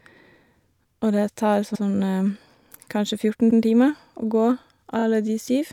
Og det tar sånn kanskje fjorten timer å gå alle de syv.